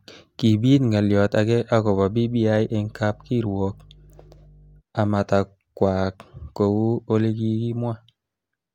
Kibit ngalyot ake akobo BBI eng kab kirwok amatakwaak kou olekikimwa.